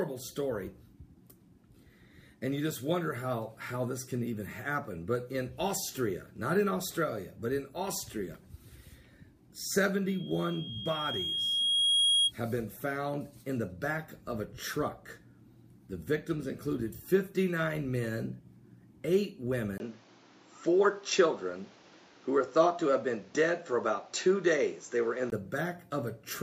story. And you just wonder how how this can even happen. But in Austria, not in Australia, but in Austria, 71 bodies have been found in the back of a truck. The victims included 59 men, 8 women, 4 children, who were thought to have been dead for about two days. They were in the back of a